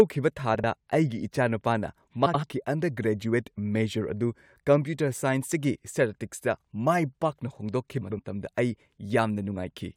ꯍꯧꯈꯤꯕ ꯊꯥꯗ ꯑꯩꯒꯤ ꯏꯆꯥꯅꯨꯄꯥꯅ ꯃꯍꯥꯛꯀꯤ ꯑꯟꯗꯔ ꯒ꯭ꯔꯦꯖꯨꯑꯦꯠ ꯃꯦꯖꯔ ꯑꯗꯨ ꯀꯝꯄ꯭ꯌꯨꯇꯔ ꯁꯥꯏꯟꯁꯇꯒꯤ ꯁ꯭ꯇꯦꯇꯤꯁꯇꯤꯛꯁꯇ ꯃꯥꯏ ꯄꯥꯛꯅ ꯍꯣꯡꯗꯣꯛꯈꯤꯕ ꯃꯇꯝꯗ ꯑꯩ ꯌꯥꯝꯅ ꯅꯨꯡꯉꯥꯏꯈꯤ